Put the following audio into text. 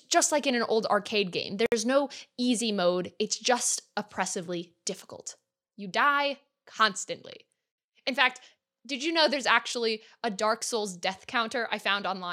just like in an old arcade game. There's no easy mode, it's just oppressively difficult. You die, constantly. In fact, did you know there's actually a Dark Souls death counter I found online?